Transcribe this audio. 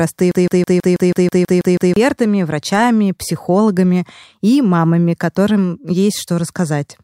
непростые экспертами, врачами, психологами и мамами, которым есть что рассказать.